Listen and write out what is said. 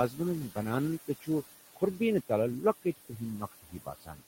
منٛز بنان تہٕ چھِ خُردبیٖنہِ تَل لۄکٕٹۍ کرٛہِنۍ نۄقطہٕ ہی باسان۔